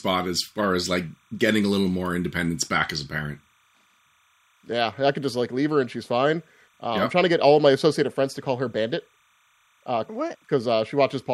spot as far as like getting a little more independence back as a parent. Yeah, I could just like leave her and she's fine. Uh, yep. I'm trying to get all my associated friends to call her Bandit. Uh, what? Because uh, she watches Paw